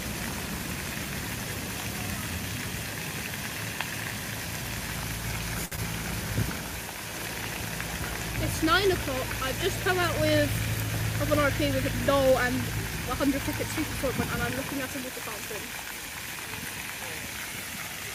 It's nine o'clock. I've just come out with of an arcade with a doll and 100 tickets to appointment and I'm looking at a water fountain.